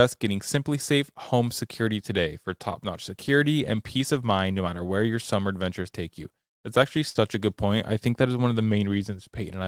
getting SimpliSafe Home Security today for top notch security and peace of mind no matter where your summer adventures take you. That's actually such a good point. I think that is one of the main reasons Peyton and I